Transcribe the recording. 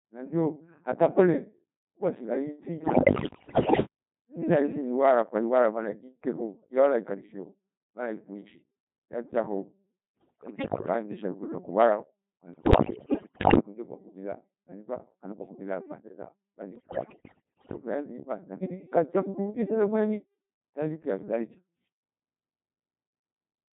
hai hata kole nkwashigha iichinja nirahisi iivwana kwathubu ikeho wala ikaricheya mana ikuichi. Yachaho kwaghenda kwaivwara kwaku mbili matha kwaghenda kwaivwara akacha ndaangi there mweri tairikia tho taricha. Lakini mweni akamriecha tacha tukilollie kwa kole kwenchie kijo kwa tikumbila kuraendie tukolola ho tuiivuke kacha mdu theremweni taricha hata kole nkwashinga iichinja ni rahithi iivwara mana ikagharieyo, wala ikaricheyo maana ikuichi ikamvahho kwaivwana mana ikagharieyo kole kwandie maimba kwaikumbila kole kwaendie bathimduungi there mweni tairikiato taricha.